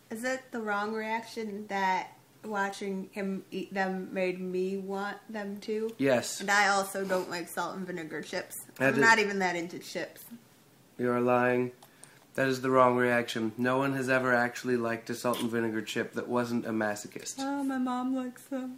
is it the wrong reaction that watching him eat them made me want them to. Yes. And I also don't like salt and vinegar chips. That I'm is, not even that into chips. You are lying. That is the wrong reaction. No one has ever actually liked a salt and vinegar chip that wasn't a masochist. Oh, my mom likes them.